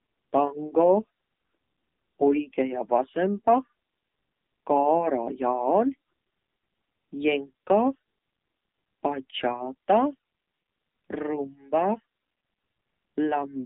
tango, oigõ ja vasemba, kaarajaan, jenka, batšata, rumba,